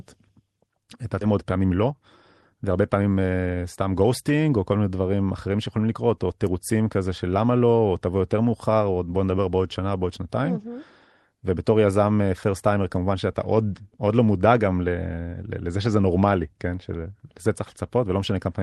אתה מאוד פעמים לא, והרבה פעמים אה, סתם גוסטינג, או כל מיני דברים אחרים שיכולים לקרות, או תירוצים כזה של למה לא, או תבוא יותר מאוחר, או בוא נדבר בעוד שנה, בעוד שנתיים. Mm-hmm. ובתור יזם אה, first טיימר, כמובן שאתה עוד עוד לא מודע גם ל, ל, לזה שזה נורמלי כן שזה צריך לצפות ולא משנה כמה פעמים